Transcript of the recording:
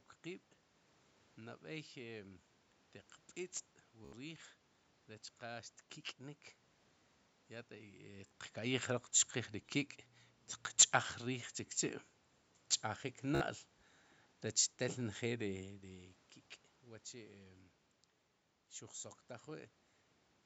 qiib'nab'ey tiq b'iitz'wu riij rech qa tkik'nik, ya taq tiqka'yij jroq tchqiij ri kik' xtiq ch'aaj riij chikchi' tch'ajik na'l rech tel njeel ri kik'wa'chi' xuj soktaj